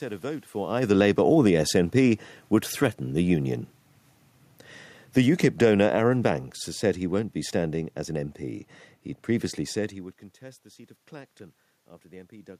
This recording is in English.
said a vote for either Labour or the SNP would threaten the union. The UKIP donor Arron Banks has said he won't be standing as an MP. He'd previously said he would contest the seat of Clacton after the MP Douglas